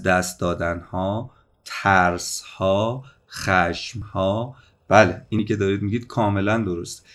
دست دادن ها ترس ها خشم ها بله اینی که دارید میگید کاملا درست